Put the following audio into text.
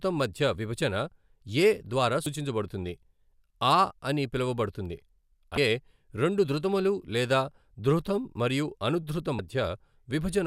మధ్య విభజన ఏ ద్వారా సూచించబడుతుంది, ఆ అని పిలువబడుతుంది, అలాగే రెండు ద్రుతములు లేదా ధృతం మరియు అనుధృతం మధ్య విభజన